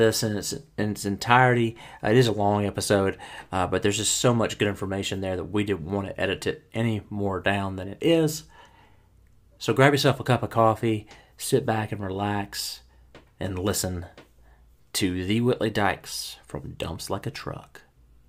this in its, in its entirety. Uh, it is a long episode, uh, but there's just so much good information there that we didn't want to edit it any more down than it is. So grab yourself a cup of coffee, sit back and relax, and listen to the Whitley Dykes from Dumps Like a Truck.